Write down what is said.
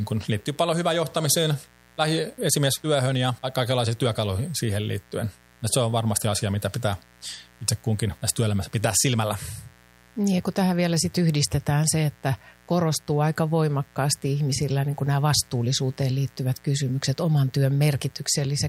kun liittyy paljon hyvään johtamiseen, työhön ja kaikenlaisiin työkaluihin siihen liittyen. Ja se on varmasti asia, mitä pitää itse kunkin tässä työelämässä pitää silmällä. Niin, ja kun tähän vielä sit yhdistetään se, että korostuu aika voimakkaasti ihmisillä niin nämä vastuullisuuteen liittyvät kysymykset, oman työn merkitykselliseksi